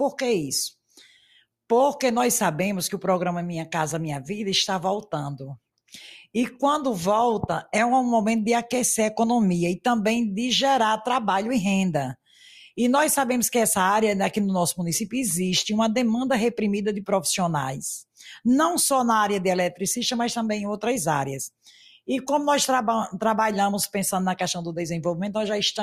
Por que isso? porque nós sabemos que o programa Minha Casa Minha Vida está voltando. E quando volta, é um momento de aquecer a economia e também de gerar trabalho e renda. E nós sabemos que essa área né, aqui no nosso município existe uma demanda reprimida de profissionais, não só na área de eletricista, mas também em outras áreas. E como nós traba trabalhamos pensando na questão do desenvolvimento, nós já estamos